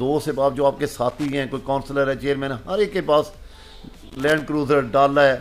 दोस्त आप जो आपके साथी हैं कोई काउंसलर है चेयरमैन हर एक के पास लैंड क्रूज़र डाला है